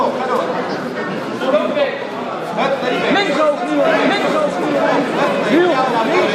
hoog nu! Links